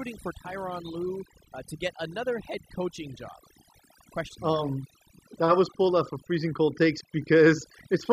rooting for Tyronn Lue uh, to get another head coaching job. Question. Um, that was pulled off of freezing cold takes because it's